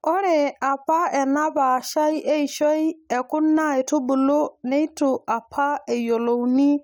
Ore apa ena paashai eishoi ekuna aitubulu neitu apa eyiolouni